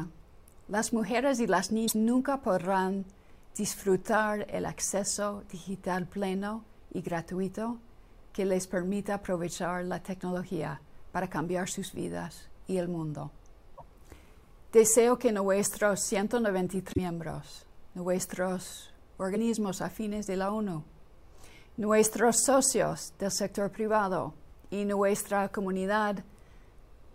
las mujeres y las niñas nunca podrán disfrutar el acceso digital pleno y gratuito que les permita aprovechar la tecnología para cambiar sus vidas y el mundo. Deseo que nuestros 193 miembros, nuestros organismos afines de la ONU, nuestros socios del sector privado y nuestra comunidad